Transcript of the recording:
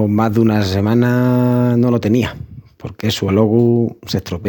más duna semana no lo tenía porque essu alogu s'estropea.